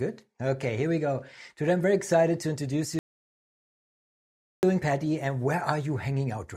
good? Okay, here we go. Today I'm very excited to introduce you doing, Patty, and where are you hanging out